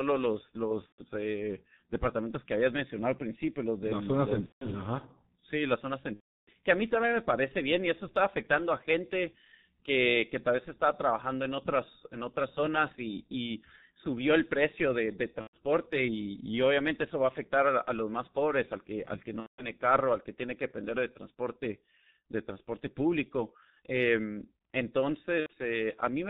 los, los eh, departamentos que habías mencionado al principio, los de... La zona central, ajá. Sí, la zona central, que a mí también me parece bien y eso está afectando a gente que, tal vez estaba trabajando en otras, en otras zonas y, subió el precio de, transporte y, obviamente eso va a afectar a, los más pobres, al que, al que no tiene carro, al que tiene que depender de transporte, de transporte público. Em, entonces, eh, a mí me